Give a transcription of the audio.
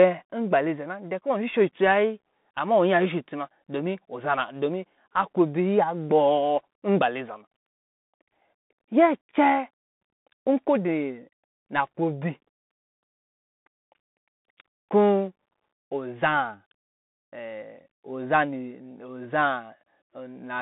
nmaliza na de za kuwɔ na shushɔ itsi wa yi wɔ shushɔ isi ma domi aklodge za yiya gbɔ nmaliza ma, nyɛ cɛɛ nkɔ wɔ du na klodzi kɔ wɔ za